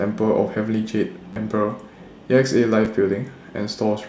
Temple of Heavenly Jade Emperor A X A Life Building and Stores